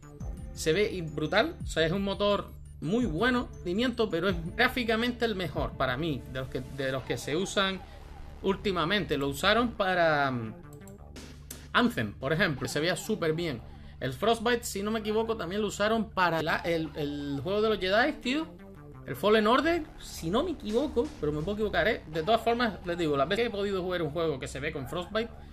se ve brutal. O sea, es un motor muy bueno. rendimiento, pero es gráficamente el mejor para mí, de los que, de los que se usan últimamente. Lo usaron para mm, Anthem, por ejemplo, que se veía súper bien. El Frostbite, si no me equivoco, también lo usaron para, el, el juego de los Jedi, tío. El Fallen Order, si no me equivoco, pero me puedo equivocar, ¿eh? De todas formas, les digo, las veces que he podido jugar un juego que se ve con Frostbite,